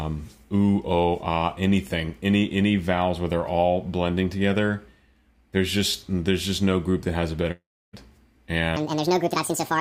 um, ooh, oh, ah, anything, any any vowels where they're all blending together. There's just there's just no group that has a better and and there's no group that I've seen so far